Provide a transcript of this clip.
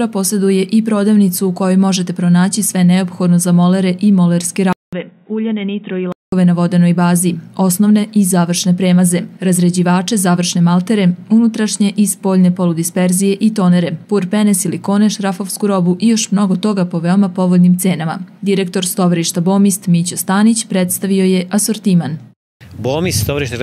posjeduje i prodavnicu u kojoj možete pronaći sve neophodno za molere i molerske radove, uljane nitro i lakove na vodenoj bazi, osnovne i završne premaze, razređivače, završne maltere, unutrašnje i spoljne poludisperzije i tonere, purpene, silikone, šrafovsku robu i još mnogo toga po veoma povoljnim cenama. Direktor Stovarišta Bomist Mićo Stanić predstavio je asortiman. Bolmis tovrište